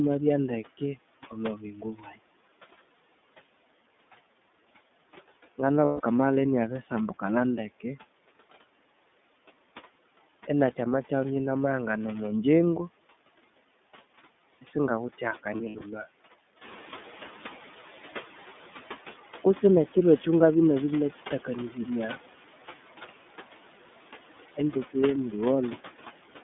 kyamabya ndeke omobuyingo bwayi. Nganabuka amaghalha inabirisambukalha ndeke inakyamakyabya namahanga omugyingo isingawithe ahakanyilhuma. Kutsi nekyiro ekyo ngabya inabirinakyitakanizirya engyakya yamuliwolho